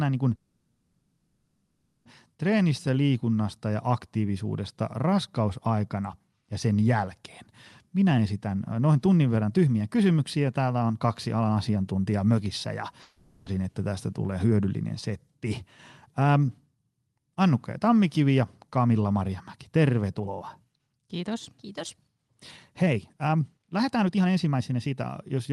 niin kuin treenissä, liikunnasta ja aktiivisuudesta raskausaikana ja sen jälkeen. Minä esitän noin tunnin verran tyhmiä kysymyksiä. Täällä on kaksi alan asiantuntijaa mökissä ja uskoisin, että tästä tulee hyödyllinen setti. Ähm, Annukka ja Tammikivi ja Kamilla Marjamäki. Tervetuloa. Kiitos. Kiitos. Hei, ähm, lähdetään nyt ihan ensimmäisenä siitä, jos